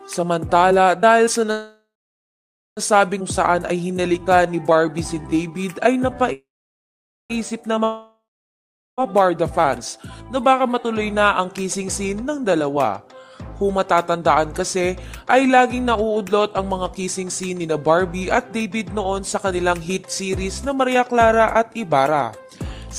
Samantala, dahil sa nasabing saan ay hinalika ni Barbie si David ay napaisip naman o Barda fans na baka matuloy na ang kissing scene ng dalawa. Kung matatandaan kasi ay laging nauudlot ang mga kissing scene ni na Barbie at David noon sa kanilang hit series na Maria Clara at Ibarra. Sa